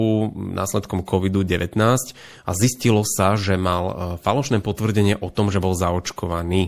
následkom COVID-19 a zistilo sa, že mal e, falošné potvrdenie o tom, že bol zaočkovaný.